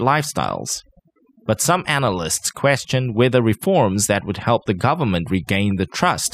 lifestyles. But some analysts question whether reforms that would help the government regain the trust